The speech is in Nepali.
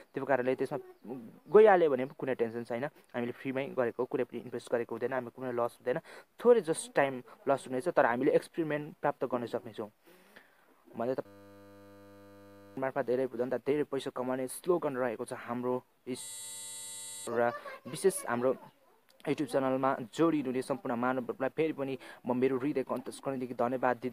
त्यो कारणले त्यसमा गइहाल्यो भने पनि कुनै टेन्सन छैन हामीले फ्रीमै गरेको कुनै पनि इन्भेस्ट गरेको हुँदैन हामी कुनै लस हुँदैन थोरै जस्ट टाइम लस हुनेछ तर हामीले एक्सपेरिमेन्ट प्राप्त गर्न सक्नेछौँ म चाहिँ मार्फत धेरै भन्दा धेरै पैसा कमाउने स्लोगन रहेको छ हाम्रो यस र विशेष हाम्रो युट्युब च्यानलमा जोडिनुले सम्पूर्ण मानवहरूलाई फेरि पनि म मेरो हृदयको अन्तस्करणदेखि धन्यवाद